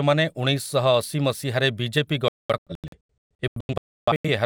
ଉଣେଇଶଶହଅଶି ମସିହାରେ ବିଜେପି ଗଠନ କଲେ, ଏବଂ ବାଜପେୟୀ